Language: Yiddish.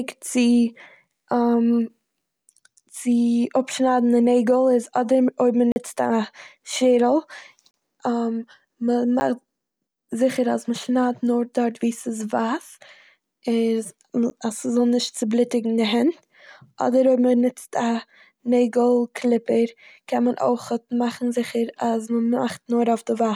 צו צו אפשניידן די נעגל איז אדער אויב מ'נוצט א שערל מ'מאכט זיכער אז מ'שניידט נאר וואו ס'איז ווייס איז- אז ס'זאל נישט צובליטיגן די הענט, אדער אויב מ'נוצט א נעגל קליפער קען מען אויכעט מאכן זיכער אז מ'מאכט נאר אויף די